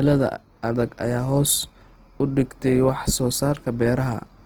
cimilada adag ayaa hoos u dhigay wax soo saarka beeraha.